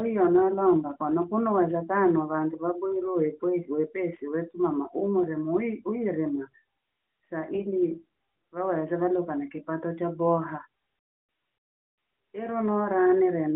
kwahiyo nolomba kwani kuna uwezekano vantu vakulole uwepe uwepesi woo tumama sa ure mwi- mwire naa, saa ili, waweze vali valinikipato chaboha, ilunula nile